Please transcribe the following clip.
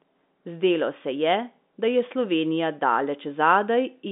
Zdelo se je, da je Slovenija daleč zadaj